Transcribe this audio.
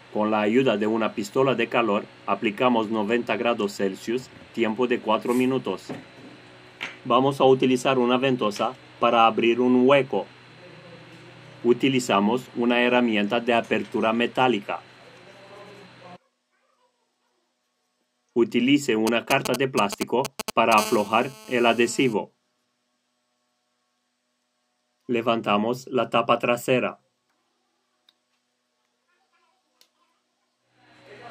Con la ayuda de una pistola de calor aplicamos 90 grados Celsius, tiempo de 4 minutos. Vamos a utilizar una ventosa para abrir un hueco. Utilizamos una herramienta de apertura metálica. utilice una carta de plástico para aflojar el adhesivo. Levantamos la tapa trasera.